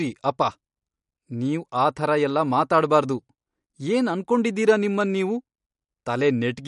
ಅಪ್ಪ. ನೀವ್ ಆ ಥರ ಎಲ್ಲಾ ಮಾತಾಡ್ಬಾರ್ದು. ಏನ್ ಅನ್ಕೊಂಡಿದೀರಾ ನಿಮ್ಮನ್ ನೀವು? ತಲೆ ನೆಟ್ಗಿದೆ